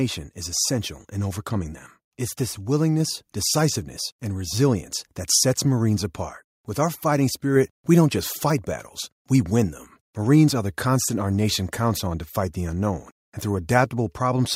is essential in overcoming them. It's this willingness, decisiveness, and resilience that sets Marines apart. With our fighting spirit, we don't just fight battles, we win them. Marines are the constant our nation counts on to fight the unknown. And through adaptable problem